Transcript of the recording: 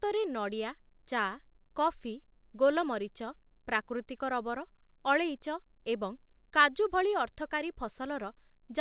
ନଡ଼ିଆ, ଚା', କଫି, ଗୋଲମରିଚ, ପ୍ରାକୃତିକ ରବର, ଅଳେଇଚ ଏବଂ କାଜୁ ଭଳି ଅର୍ଥକରୀ ଫସଲର